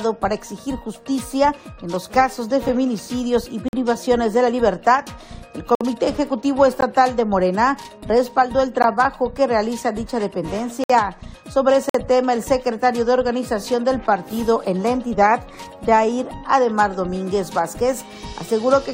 para exigir justicia en los casos de feminicidios y privaciones de la libertad, el Comité Ejecutivo Estatal de Morena respaldó el trabajo que realiza dicha dependencia. Sobre ese tema, el secretario de organización del partido en la entidad, Jair Ademar Domínguez Vázquez, aseguró que